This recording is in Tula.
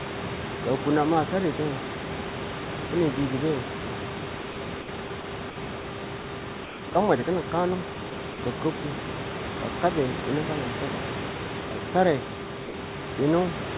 ka a kung a ma sarite ki̱ni̱ didibe ka mwe do ki̱nin kano ki̱kaku ka kabi yinu ka sare ka sare yinu